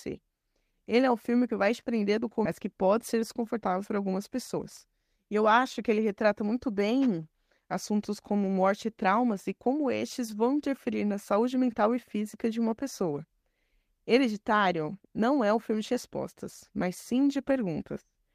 Ele é um filme que vai te prender do começo mas que pode ser desconfortável para algumas pessoas. E eu acho que ele retrata muito bem assuntos como morte e traumas e como estes vão interferir na saúde mental e física de uma pessoa. Hereditário não é um filme de respostas, mas sim de perguntas.